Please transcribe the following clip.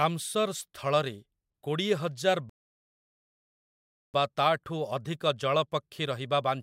Ramsar ସ୍ଥଳରେ କୋଡ଼ିଏହଜାର ବା ତା'ଠୁ ଅଧିକ ଜଳପକ୍ଷୀ ରହିବା